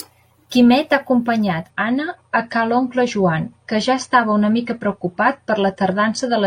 Quimet ha acompanyat Anna a ca l'oncle Joan, que ja estava una mica preocupat per la tardança de